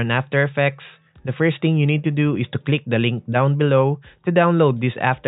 on After Effects. The first thing you need to do is to click the link down below to download this After